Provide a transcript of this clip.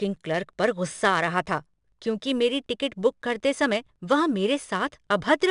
clerk पर गुस्सा आ रहा था क्योंकि मेरी टिकट बुक करते समय वह मेरे साथ अभद्र